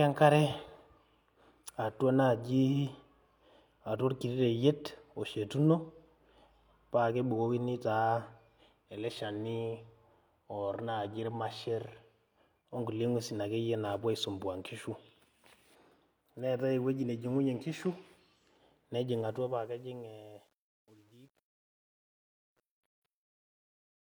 enkare atua naaji atua orkiti reyiet oshetuno paa kebukokini taa ele shani orr naaji irmasherr onkulie ng'uesin akeyie naapuo aisumbua inkishu neetae ewueji nejing'unyie inkishu nejing atua paa kejing eh oldip osesen pooki